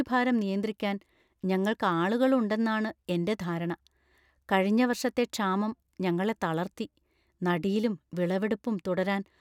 ജോലിഭാരം നിയന്ത്രിക്കാൻ ഞങ്ങൾക്ക് ആളുകള്‍ ഉണ്ടെന്നാണ് എന്‍റെ ധാരണ. കഴിഞ്ഞ വർഷത്തെ ക്ഷാമം ഞങ്ങളെ തളർത്തി, നടീലും വിളവെടുപ്പും തുടരാൻ